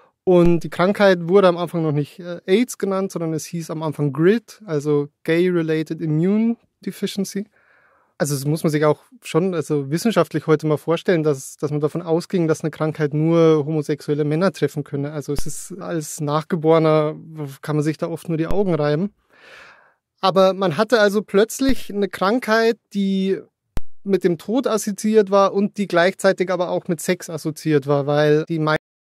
Und die Krankheit wurde am Anfang noch nicht äh, AIDS genannt, sondern es hieß am Anfang GRID, also Gay-Related Immune Deficiency. Also das muss man sich auch schon also wissenschaftlich heute mal vorstellen, dass, dass man davon ausging, dass eine Krankheit nur homosexuelle Männer treffen könne. Also es ist als Nachgeborener, kann man sich da oft nur die Augen reiben. Aber man hatte also plötzlich eine Krankheit, die mit dem Tod assoziiert war und die gleichzeitig aber auch mit Sex assoziiert war, weil die meisten